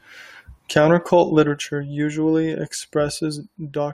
Countercult literature usually expresses